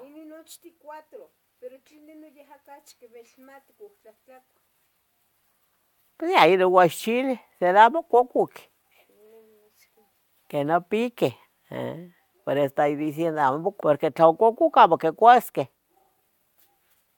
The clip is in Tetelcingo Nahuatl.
"Inochi ticuatro", pero ¿tleno non yeh quivalmatih cotlahtlacuah? Pues yeh inon uaxchile de tlen amo cococ. Que no pieque. ¡eh!, por eso estoy diciendo, amo, porque tla ocuc amo quicuasqueh.